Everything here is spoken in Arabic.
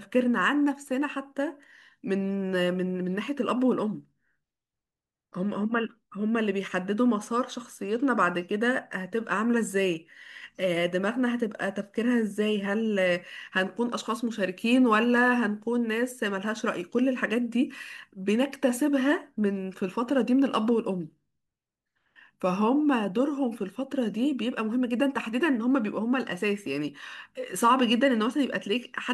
تفكيرنا عن نفسنا حتى من من من ناحية الأب والأم هم هم ال- هم اللي بيحددوا مسار شخصيتنا بعد كده هتبقى عاملة ازاي آه، دماغنا هتبقى تفكيرها ازاي هل آه، هنكون أشخاص مشاركين ولا هنكون ناس ملهاش رأي كل الحاجات دي بنكتسبها من في الفترة دي من الأب والأم فهم دورهم في الفترة دي بيبقى مهم جدا تحديدا ان هم بيبقوا هم الاساس يعني صعب جدا ان مثلا يبقى تلاقيك حد